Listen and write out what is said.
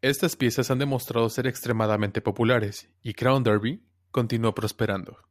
Estas piezas han demostrado ser extremadamente populares, y Crown Derby continuó prosperando.